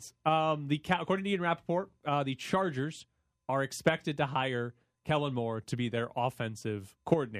Um, the according to Ian Rapoport, uh, the Chargers are expected to hire Kellen Moore to be their offensive coordinator.